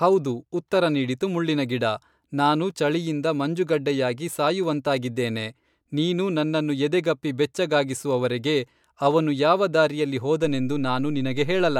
ಹೌದು, ಉತ್ತರ ನೀಡಿತು ಮುಳ್ಳಿನ ಗಿಡ; ನಾನು ಚಳಿಯಿಂದ ಮಂಜುಗಡ್ಡೆಯಾಗಿ ಸಾಯುವಂತಾಗಿದ್ದೇನೆ. ನೀನು ನನ್ನನ್ನು ಎದೆಗಪ್ಪಿ ಬೆಚ್ಚಗಾಗಿಸುವವರೆಗೆ, ಅವನು ಯಾವ ದಾರಿಯಲ್ಲಿ ಹೋದನೆಂದು ನಾನು ನಿನಗೆ ಹೇಳಲಾರೆ.”